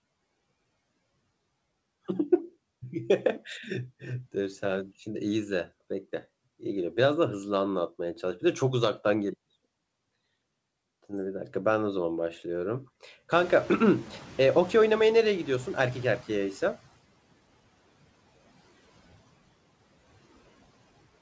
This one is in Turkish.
Dur sen şimdi iyi izle. Bekle. İyi geliyor. Biraz da hızlı anlatmaya çalış. Bir de çok uzaktan geliyor. Şimdi Bir dakika ben o zaman başlıyorum. Kanka e, okey oynamaya nereye gidiyorsun? Erkek erkeğe ise.